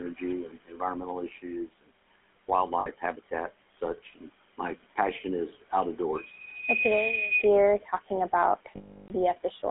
energy and environmental issues and wildlife habitat such and my passion is out of doors. Well, today we are here talking about community at the